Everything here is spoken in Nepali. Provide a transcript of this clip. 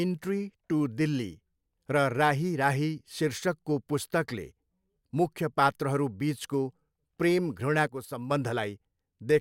इन्ट्री टु दिल्ली' र 'राही राही' शीर्षकको पुस्तकले मुख्य पात्रहरू बिचको प्रेम घृणाको सम्बन्धलाई